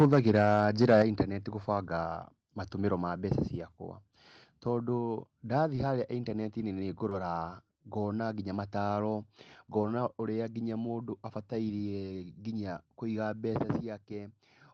hũthagĩra njĩra ya intaneti gũbanga matũmĩro ma mbeca ciakwa tondũ ndathiĩ harĩa intaneti-inĩ nĩ ngũrora ngona nginya mataaro, ngona ũrĩa nginya mũndũ abataire nginya kũiga mbeca ciake,